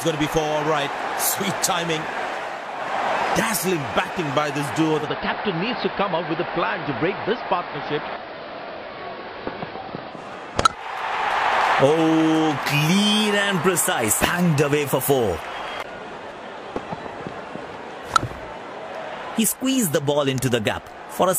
going to be for all right. Sweet timing. Dazzling backing by this duo. The captain needs to come up with a plan to break this partnership. Oh, clean and precise. Hanged away for four. He squeezed the ball into the gap for a